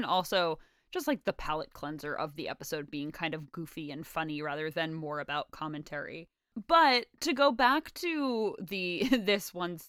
also just like the palate cleanser of the episode being kind of goofy and funny rather than more about commentary but to go back to the this one